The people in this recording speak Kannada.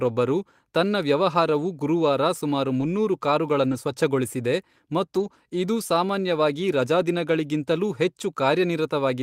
ತನ್ನ ವ್ಯವಹಾರವು ಗುರುವಾರ ಸುಮಾರು ಮುನ್ನೂರು ಕಾರುಗಳನ್ನು ಸ್ವಚ್ಛಗೊಳಿಸಿದೆ ಮತ್ತು ಇದು ಸಾಮಾನ್ಯವಾಗಿ ರಜಾದಿನಗಳಿಗಿಂತಲೂ ಹೆಚ್ಚು ಕಾರ್ಯನಿರತವಾಗಿದ್ದ